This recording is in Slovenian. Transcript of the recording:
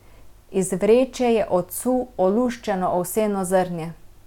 Iz vreče je odsul oluščeno ovseno zrnje.